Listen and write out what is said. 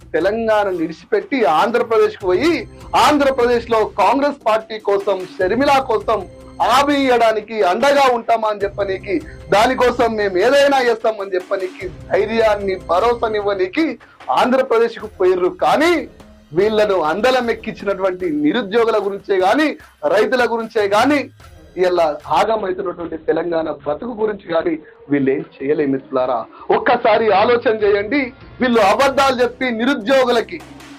తెలంగాణ నిడిచిపెట్టి ఆంధ్రప్రదేశ్కు పోయి ఆంధ్రప్రదేశ్లో కాంగ్రెస్ పార్టీ కోసం షర్మిల కోసం ఆబియ్యడానికి అండగా ఉంటామని చెప్పనీకి దానికోసం మేము ఏదైనా చేస్తామని చెప్పనీకి ధైర్యాన్ని భరోసానివ్వనీకి ఆంధ్రప్రదేశ్కు పోయిర్రు కానీ వీళ్లను అందలం ఎక్కించినటువంటి నిరుద్యోగుల గురించే కానీ రైతుల గురించే కానీ ఇలా ఆగమవుతున్నటువంటి తెలంగాణ బతుకు గురించి కానీ వీళ్ళు ఏం చేయలేము మిత్రులారా ఒక్కసారి ఆలోచన చేయండి వీళ్ళు అబద్ధాలు చెప్పి నిరుద్యోగులకి